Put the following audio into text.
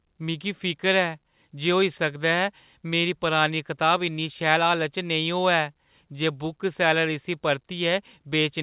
मिगी फिकर ऐ जे होई सकदा ऐ मेरी पुरानी कताब इन्नी शैल हालता च नेईं होऐ जे बुकसैल्लर इस्सी परतियै बेचने